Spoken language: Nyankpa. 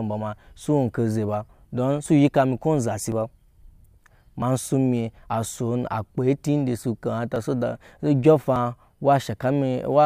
atoboma so we ke ze ba domi so yika mii ko ezasi ba ma suŋ mii ason a kpe eti ede su kamata so dat odyoŋ afaŋ wa sha mii